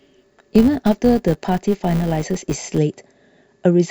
even after the party finalises its slate a Reserve